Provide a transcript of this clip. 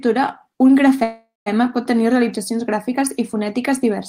un grafema pot tenir realitzacions gràfiques i fonètiques